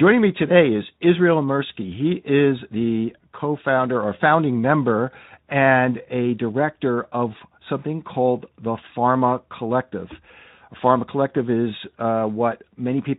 Joining me today is Israel Mirsky. He is the co founder or founding member and a director of something called the Pharma Collective. Pharma Collective is uh, what many people